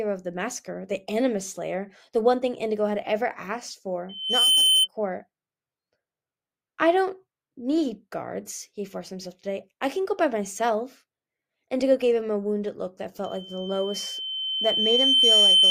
of the massacre, the Animus Slayer, the one thing Indigo had ever asked for, not in front of her court. I don't need guards, he forced himself to say. I can go by myself. Indigo gave him a wounded look that felt like the lowest that made him feel like the